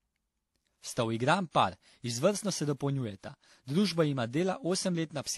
Sta uigran par, izvrstno se dopolnjujeta, družbo jima dela osemletna